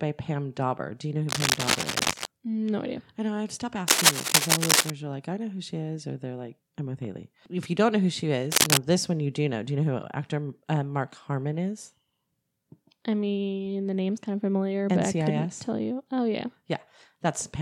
by Pam Dawber. Do you know who Pam Dawber is? No idea. I know. I have to stop asking you because all the listeners are like, I know who she is, or they're like, I'm with Haley. If you don't know who she is, now this one you do know. Do you know who actor uh, Mark Harmon is? I mean, the name's kind of familiar, but NCIS? I couldn't tell you. Oh yeah, yeah, that's Pam